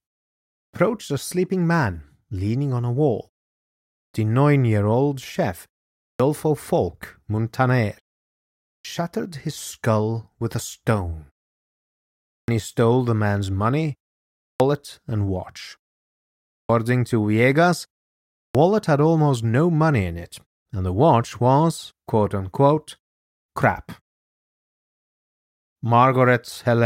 He approached a sleeping man leaning on a wall 49 year old chef Adolfo Folch Montaner, shattered his skull with a stone. he stole the man's money, wallet, and watch. According to Villegas, wallet had almost no money in it, and the watch was, quote unquote, crap. Margaret